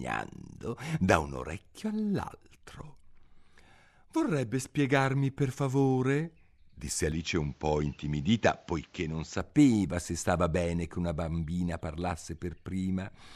sogghignando da un orecchio all'altro. Vorrebbe spiegarmi per favore? disse Alice un po' intimidita, poiché non sapeva se stava bene che una bambina parlasse per prima.